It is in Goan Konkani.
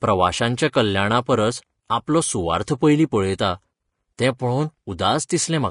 प्रवाशांच्या कल्याणा परस आपलो सुवार्थ पयलीं पळयता तें पळोवन उदास दिसलें म्हाका